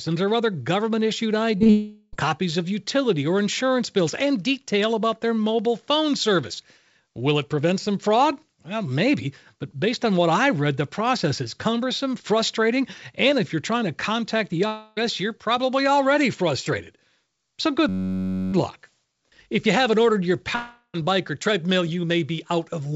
or other government issued ID, copies of utility or insurance bills, and detail about their mobile phone service. Will it prevent some fraud? Well, maybe, but based on what I read, the process is cumbersome, frustrating, and if you're trying to contact the IRS, you're probably already frustrated. So good luck. If you haven't ordered your Peloton bike or treadmill, you may be out of